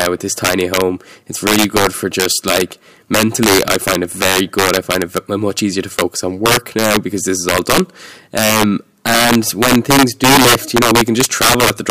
now with this tiny home. It's really good for just like mentally. I find it very good. I find it much easier to focus on work now because this is all done. Um, and when things do lift, you know, we can just travel at the